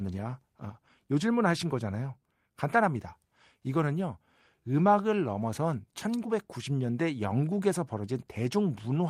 없느냐. 아, 요 질문 하신 거잖아요. 간단합니다. 이거는요, 음악을 넘어선 1990년대 영국에서 벌어진 대중문화